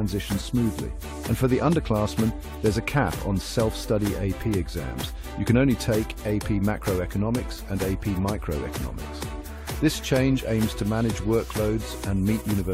transition smoothly. And for the underclassmen, there's a cap on self-study AP exams. You can only take AP Macroeconomics and AP Microeconomics. This change aims to manage workloads and meet university